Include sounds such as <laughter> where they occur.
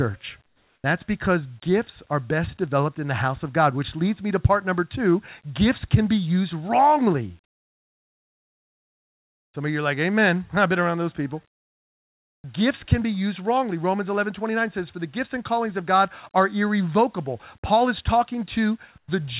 church. That's because gifts are best developed in the house of God, which leads me to part number two gifts can be used wrongly. Some of you are like, Amen. <laughs> I've been around those people. Gifts can be used wrongly. Romans 11 29 says, For the gifts and callings of God are irrevocable. Paul is talking to the